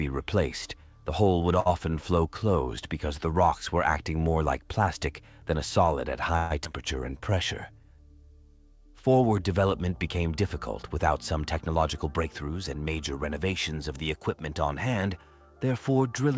be replaced, the hole would often flow closed because the rocks were acting more like plastic than a solid at high temperature and pressure. Forward development became difficult without some technological breakthroughs and major renovations of the equipment on hand, therefore drilling